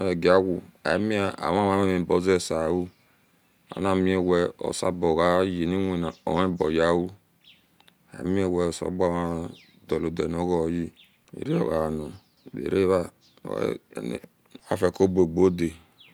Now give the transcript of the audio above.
ogawo omiomara seamu animiwe ose boawini wina ohiobyeu amiwa osele bua midilo dia nogahi irogani aberera aficobugada